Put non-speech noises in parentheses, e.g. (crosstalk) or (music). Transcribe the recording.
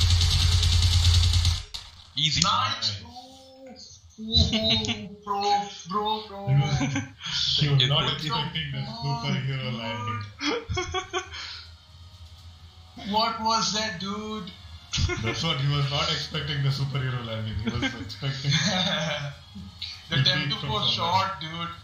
Easy. Nice. bro, bro, bro. He (laughs) was not expecting the superhero landing. what was that, dude? That's what he was not expecting the superhero landing. He was expecting (laughs) the M24 shot, dude.